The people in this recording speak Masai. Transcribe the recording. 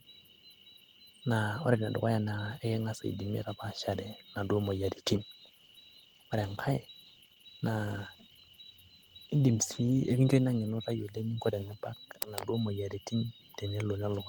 naa ore enedukuya eking'as aidimie tapaashare nena moyiaritin, ore enkae naa ekincho tayiolo eninko tenibak inaduoo moyiaritin.